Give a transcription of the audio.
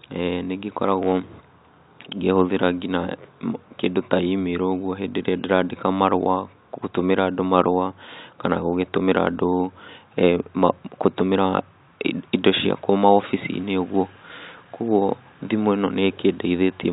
Nĩngĩkoragwo ngĩhũthĩra nginya kĩndũ ta imĩrũ ũguo hĩndĩ ĩrĩa ndĩrandĩka marũa, gũtũmĩra andũ marũa, kana gũgĩtũmĩra andũ gũtũmĩra indo cia kũu maobici-inĩ ũguo, kuoguo thimũ ĩno nĩĩkĩndeithĩie